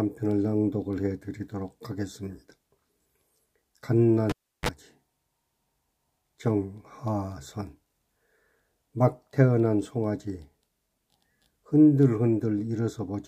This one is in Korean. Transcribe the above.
한 편을 낭독을 해드리도록 하겠습니다. 갓난 송아지 정하선 막 태어난 송아지 흔들흔들 일어서